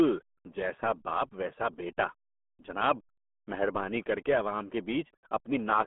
جیسا باپ، ویسا بیٹا۔ جناب، مہربانی کر کے عوام کے بیچ اپنی ناک